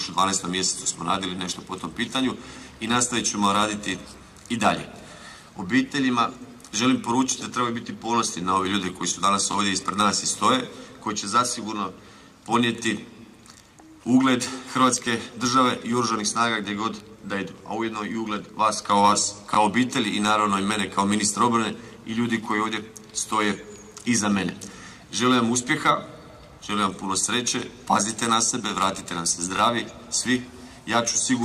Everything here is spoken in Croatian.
još u 12. mjesecu smo radili nešto po tom pitanju i nastavit ćemo raditi i dalje. Obiteljima želim poručiti da trebaju biti ponosni na ove ljude koji su danas ovdje ispred nas i stoje, koji će zasigurno ponijeti ugled Hrvatske države i oružanih snaga gdje god da idu, a ujedno i ugled vas kao vas, kao obitelji i naravno i mene kao ministra obrane i ljudi koji ovdje stoje iza mene. Želim vam uspjeha, želim vam puno sreće, pazite na sebe, vratite nam se zdravi, svi. Ja ću sigurno